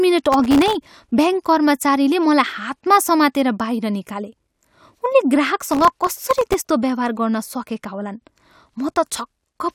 मिनटअघि नै ब्याङ्क कर्मचारीले मलाई हातमा समातेर बाहिर निकाले। उनले ग्राहकसँग कसरी त्यस्तो व्यवहार गर्न सकेका होलान्! म त छक्क